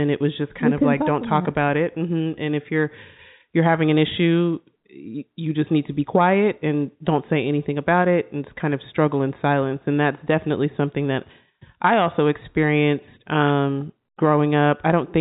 and it was just kind you of like, talk don't about talk about it. Mm-hmm. And if you're you're having an issue, you just need to be quiet and don't say anything about it, and just kind of struggle in silence. And that's definitely something that I also experienced um, growing up. I don't